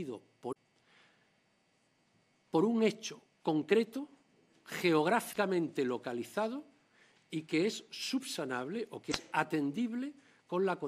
por un hecho concreto, geográficamente localizado y que es subsanable o que es atendible con la